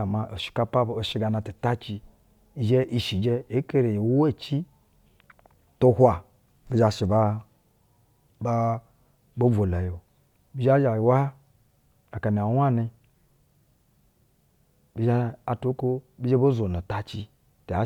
iwɛ maa ushɛkapa bu ushɛ gana tɛ utaci. I zhɛ yɛ i shijɛ ee keri eye uwa ci tu hwa bi zha shɛ b aba bo vwolwo ya o. bi zhɛ atwa oko bi zhɛ bo zhono utaci ti yaa